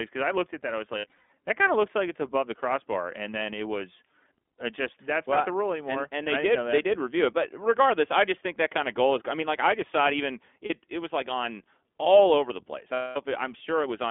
because I looked at that. I was like, that kind of looks like it's above the crossbar, and then it was. Uh, just that's well, not the rule anymore. And, and they did they did review it, but regardless, I just think that kind of goal is. I mean, like I just saw it even it it was like on all over the place. if it, I'm sure it was on